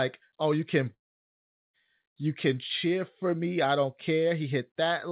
like, oh, you can you can cheer for me. I don't care. He hit that